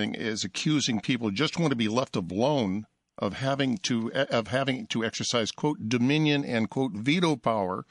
is accusing people who just want to be left alone of having to of having to exercise quote dominion and quote veto power